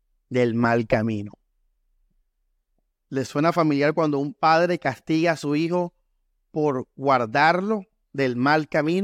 del mal camino. Le suena familiar cuando un padre castiga a su hijo por guardarlo del mal camino?